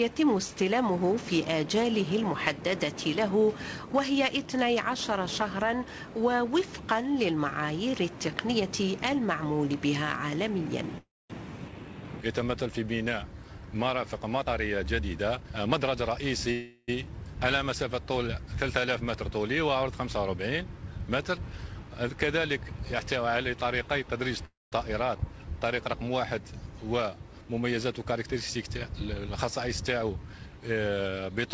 استلامه في آجاله المحددة له وهي 12 شهرا ووفقا للمعايير التقنية المعمول بها عالميا يتمثل في بناء مرافق مطرية جديدة مدرج رئيسي على مسافة طول 3000 متر طولي وعرض 45 متر كذلك يحتوي على طريقي تدريج طائرات الطريق رقم واحد ومميزاته مميزات وكاركتيرستيك الخصائص تاعو آه، بطول